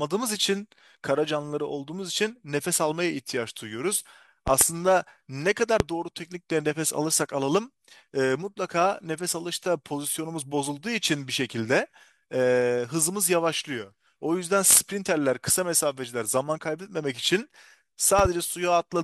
olmadığımız için kara canlıları olduğumuz için nefes almaya ihtiyaç duyuyoruz. Aslında ne kadar doğru teknikle nefes alırsak alalım e, mutlaka nefes alışta pozisyonumuz bozulduğu için bir şekilde e, hızımız yavaşlıyor. O yüzden sprinterler, kısa mesafeciler zaman kaybetmemek için sadece suya atladığında